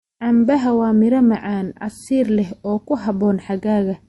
Canbaha waa miro macaan, casiir leh oo ku habboon xagaaga.